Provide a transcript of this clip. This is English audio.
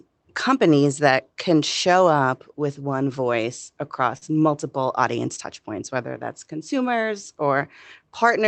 companies that can show up with one voice across multiple audience touchpoints, whether that's consumers or partners